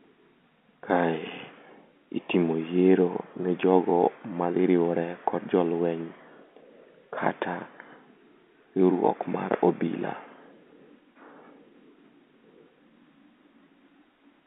Kae itimo yiero ne jogo ma dhi riwore kod jo lweny, kata riwruok mar obila.